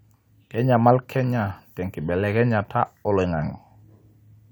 kenyaml kenya te nkibelekenyata olang'ang'e